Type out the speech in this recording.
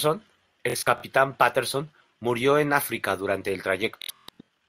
ex Capitán Paterson, murió en África durante el trayecto.